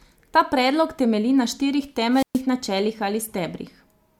Ta predlog temelji na štirih temeljnih načelih ali stebrih.